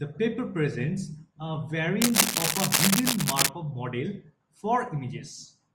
paper presents a variant of a hidden Markov model for images.